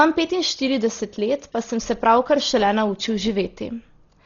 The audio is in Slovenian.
Imam petinštirideset let, pa sem se pravkar šele naučil živeti!